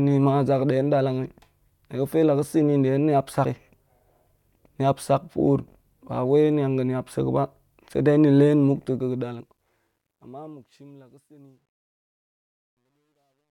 ni ma zak ɗe da̱lang yi, nie ga̱fe la ga̱ sa̱ ni ɗe niap sak ƙa̱ niap sak puur ba wai niang ga̱ niap sek ba sadai ni len muk ta̱ ga̱ delung yi. Ama muk shem la ga̱ sa̱ ni nga̱ dinga